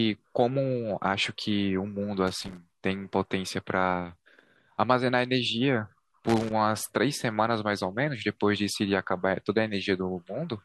como acho que o mundo, assim, tem potência para armazenar energia por umas três semanas mais ou menos, depois disso iria acabar toda a energia do mundo,